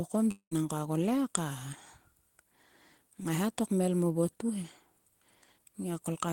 vokom Nangko a golia ka ngaiha to kmel mo votu he. Ngia kol ka